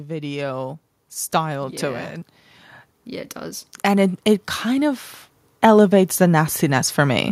direct-to-video style yeah. to it yeah, it does. And it, it kind of elevates the nastiness for me.